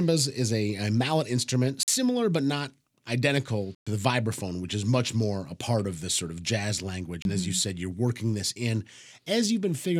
Marimbas is a, a mallet instrument, similar but not identical to the vibraphone, which is much more a part of this sort of jazz language. And mm-hmm. as you mm-hmm. said, you're working this in as you've been figuring